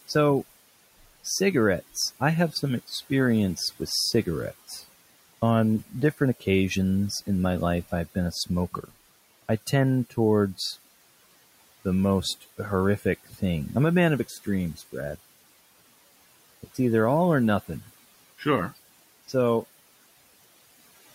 So cigarettes. I have some experience with cigarettes. On different occasions in my life, I've been a smoker. I tend towards the most horrific thing. I'm a man of extremes, Brad. It's either all or nothing. Sure. So,